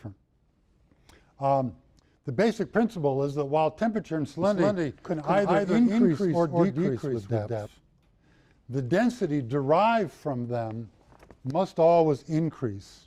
Um, the basic principle is that while temperature and salinity can either increase or decrease with depth, the density derived from them must always increase